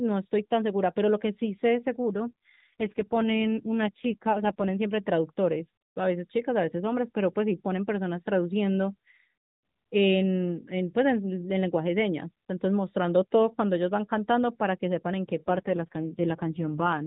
no estoy tan segura, pero lo que sí sé seguro es que ponen una chica, o sea, ponen siempre traductores, a veces chicas, a veces hombres, pero pues sí ponen personas traduciendo en, en pues en, en lenguaje de señas, O sea, entonces mostrando todo cuando ellos van cantando para que sepan en qué parte de, las can- de la canción van.